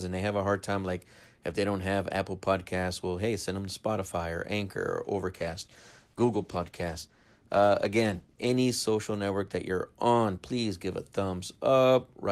and they have a hard time, like if they don't have Apple Podcasts, well, hey, send them to Spotify or Anchor or Overcast, Google Podcasts. Uh, again, any social network that you're on, please give a thumbs up, write